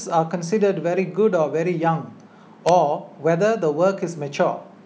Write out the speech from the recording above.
are considered very good or very young or whether the work is mature